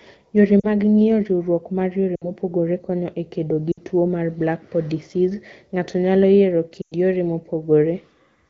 Yore mag ngiyo: riwrok mar yore mopogore konyo e kedo gi tuo mar black pod diseas. Ngato nyalo yiero kind yore mopogore.